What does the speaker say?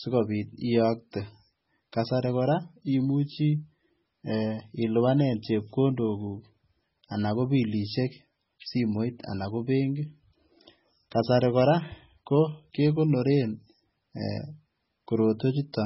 sikobit iyokte, kasari koraa ko imuche ilipanen chepkondok kuuk anan ko bilishek simoit anan ko benki kasari koraa ko kekonoren korotwek chuton